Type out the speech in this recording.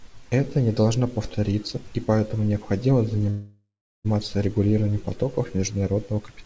Это не должно повториться, и поэтому необходимо заниматься регулированием потоков международного капитала.